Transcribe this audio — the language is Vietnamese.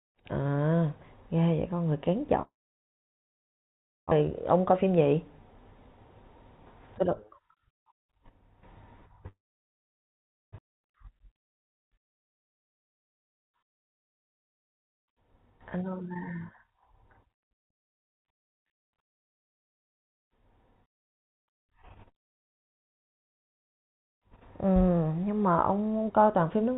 À, ghê vậy con người kén chọn rồi ông coi phim gì? Tôi được anh Hưng Ừ, nhưng mà ông coi toàn phim nước